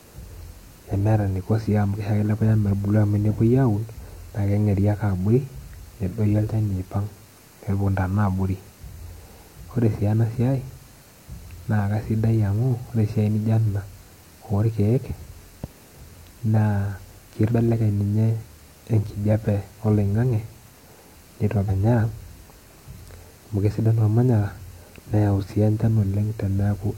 nemeta eniiko amu kisho ake elepuya metubulu tenepuoi aun na kengeru ake abori nepuoi aitau nepuo ntana abori ore enasia na kesidai amu kre esiai nijo ena orkiek na kibelekeny ninye enkijape oloingangi nitobir ormanyara amu Kesidai ormanyara neyau enchan oleng teneaku